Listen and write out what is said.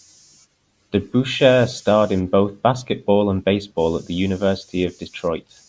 DeBusschere starred in both basketball and baseball at the University of Detroit.